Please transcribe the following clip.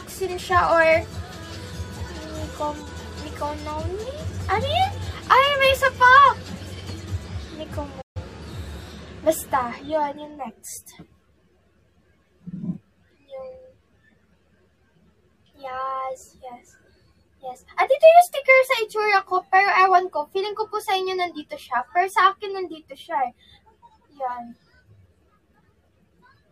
vaccine siya or Nikon, Nikononi? Ano yun? Ay, may isa pa! Nikononi. Basta, yun, yung next. Yung... Yes, yes. Yes. At ah, ito yung sticker sa itsura ko, pero ewan ko, feeling ko po sa inyo nandito siya, pero sa akin nandito siya eh. Yan.